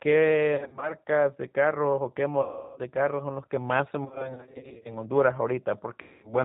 qué marcas de carros o qué modelos de carros son los que más se mueven ahí en Honduras ahorita? Porque, bueno,